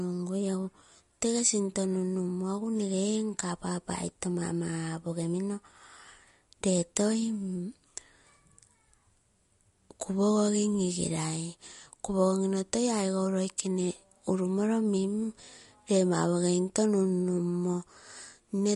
nungai egu apoo tege sinto nun numoo egu nnege ee nkoma papa oito mama oito apureguo lee toi kupogogim ege lai rupogogino toi aigou mugou mim lee mau ege into nun nungu nne